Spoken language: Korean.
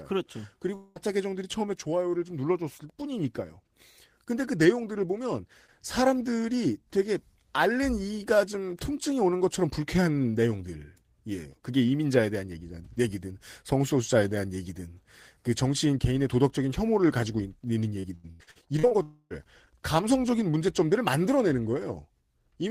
네, 그렇죠. 그리고 가짜 계정들이 처음에 좋아요를 좀 눌러줬을 뿐이니까요. 근데 그 내용들을 보면 사람들이 되게 앓는 이가 좀 통증이 오는 것처럼 불쾌한 내용들. 예, 그게 이민자에 대한 얘기든, 얘기든 성소수자에 대한 얘기든 그 정치인 개인의 도덕적인 혐오를 가지고 있는 얘기든 이런 것들을 감성적인 문제점들을 만들어내는 거예요.